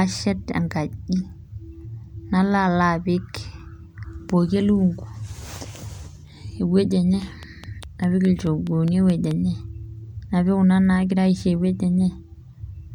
ashet enkaji nalo alo apik pooki elukunku eweji enye napik ilchogooni eweji enche ,napik Kuna nagira aisho eweji enye